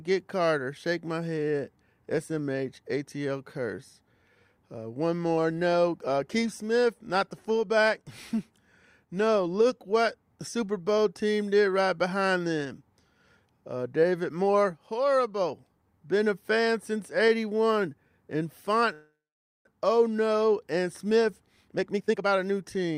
get Carter. Shake my head. SMH ATL curse. Uh, one more no. Uh, Keith Smith, not the fullback. no, look what the Super Bowl team did right behind them. Uh, David Moore, horrible. Been a fan since 81 and Font Ono oh and Smith make me think about a new team.